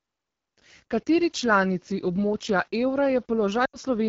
Kateri članici območja evra je položaj v